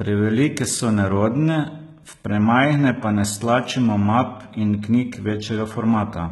Prevelike so nerodne, v premajhne pa ne stlačimo map in knjig večjega formata.